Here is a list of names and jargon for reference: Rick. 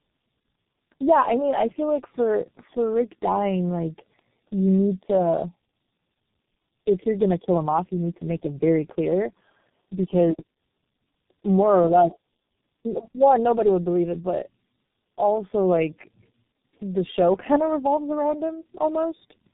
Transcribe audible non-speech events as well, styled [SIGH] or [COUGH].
yeah I mean I feel like for for Rick dying like you need to if you're gonna kill him off you need to make it very clear because more or less. N- One, nobody would believe it, but also like the show [LAUGHS] kind of revolves around him almost.